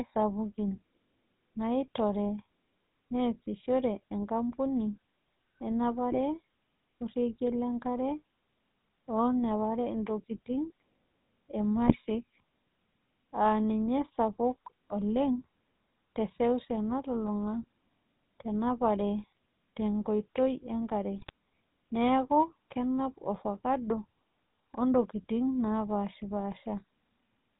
sapukin, naitore nesishore enkampuni enapare orekia le nkare o napare oontokitin e Maersk, aa ninye esapuk oleng teseuse nalunlunga tenapare tenkoitoi enkare, keeku kenap olvakado ontokitin napashipasha.